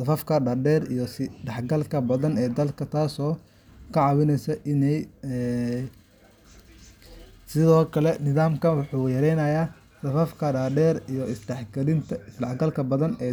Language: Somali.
safafka dhaadheer iyo is-dhexgalka badan ee dadka, taasoo ka caawisa